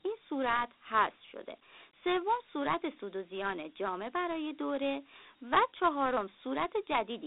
این صورت حذف شده. سوم صورت سود و زیان جامع برای دوره و چهارم صورت جدیدی